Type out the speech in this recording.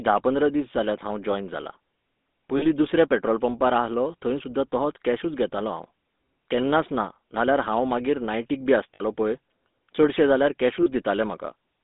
धा पंदरा दीस जाल्यात हांव जॉयन जालां. पयलीं दुसऱ्या पेट्रोल पंपार आहलो थंय सुद्दां तोहोंच कॅशूच घेतालों हांव. केन्नाच ना नाल्यार हांव मागीर नायटीक बी आसतालों पळय, चडशे जाल्यार कॅशूच दिताले म्हाका.